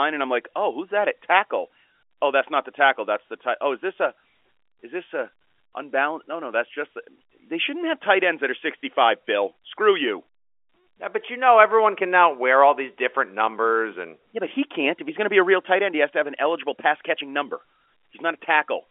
and I'm like, oh, who's that at tackle? Oh, that's not the tackle. That's the tight. Oh, is this a is this a unbalanced? No, no, that's just the they shouldn't have tight ends that are 65, Bill. Screw you. Yeah, but you know, everyone can now wear all these different numbers and yeah, but he can't. If he's gonna be a real tight end, he has to have an eligible pass catching number. He's not a tackle.